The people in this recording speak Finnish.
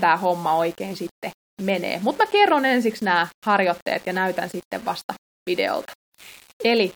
tämä homma oikein sitten menee. Mutta mä kerron ensiksi nämä harjoitteet ja näytän sitten vasta videolta. Eli